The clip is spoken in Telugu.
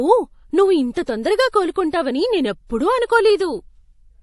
నువ్వు ఇంత తొందరగా కోలుకుంటావని నేనెప్పుడూ అనుకోలేదు.